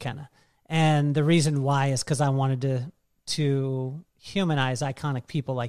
McKenna. And the reason why is because I wanted to to humanize iconic people like